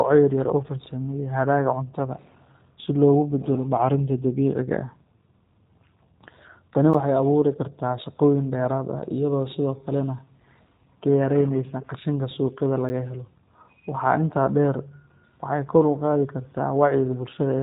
yar-yar oo farsameeya hadhaaga cuntada si loogu beddelo bacrinta dabiiciga ah. Tani waxay abuuri kartaa shaqooyin dheeraad ah, iyadoo sidoo kalena ka yareynaysa qashinka suuqyada laga helo. Waxaa intaa dheer, waxay kor u qaadi kartaa wacyiga bulshada ee